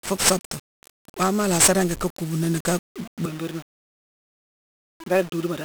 fuu soobetu waama ala ringi ka kuubuni ni ka bhiimbiir ni. Mbéélé duuduma